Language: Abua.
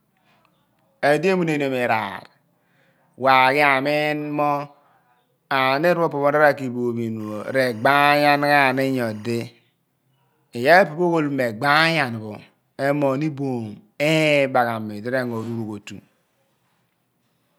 edi emuneniom iraar waghi amiin mo aniir pho opo pho na ra ki bo ophiin pho regbaayan ghaani nyodi iyaar phe epe pho oghol mo egbaanyan pho amoghni iboom iibaghami di re gno mghiun otu